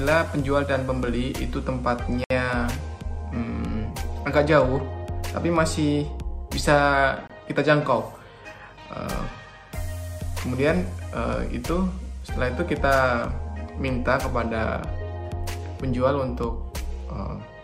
penjual dan pembeli itu tempatnya hmm, agak jauh, tapi masih bisa kita jangkau. Eh, kemudian itu setelah itu kita minta kepada penjual untuk uh,